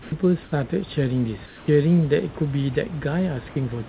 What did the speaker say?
people started sharing this fearing that IT could be that guy asking for